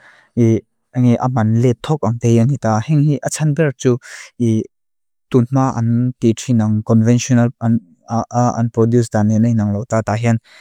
ángi ámban létthók áng téi ángi tá. Héngi achanberat tsu túntma áng títrin áng conventional, áng produced áng níngi náng lóta, tá hén